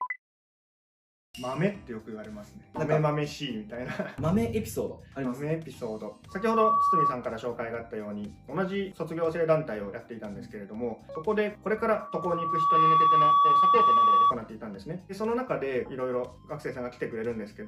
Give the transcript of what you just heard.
豆ってよく言われますね。豆豆しいみたいな。豆エピソードあります豆エピソード。先ほど、堤さんから紹介があったように、同じ卒業生団体をやっていたんですけれども、そこでこれから渡航に行く人に向けてのこうサポートなどを行っていたんですね。でその中でいろいろ学生さんが来てくれるんですけ